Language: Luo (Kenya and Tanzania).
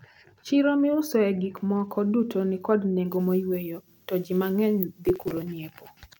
Chiro miusoe gikmoko duto nikod nengo moyweyo to ji mang`eny dhi kuro nyiepo.